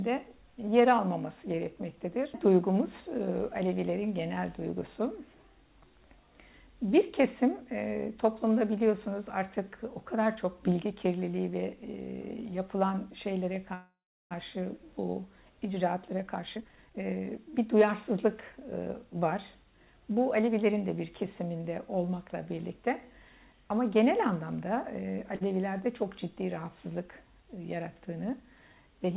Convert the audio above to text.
yer almaması gerekmektedir. Duygumuz e, Alevilerin genel duygusu. Bir kesim e, toplumda biliyorsunuz artık o kadar çok bilgi kirliliği ve e, yapılan şeylere karşı bu icraatlara karşı e, bir duyarsızlık e, var. Bu Alevilerin de bir kesiminde olmakla birlikte ama genel anlamda e, Alevilerde çok ciddi rahatsızlık e, yarattığını ve